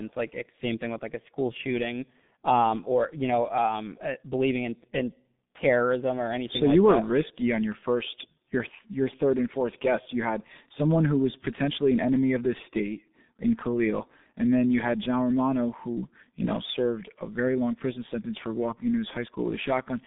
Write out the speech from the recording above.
like same thing with like a school shooting, um, or you know um, uh, believing in, in terrorism or anything. So like you were that. risky on your first your th- your third and fourth guest. You had someone who was potentially an enemy of this state in Khalil. And then you had John Romano, who, you know, served a very long prison sentence for walking into his high school with a shotgun.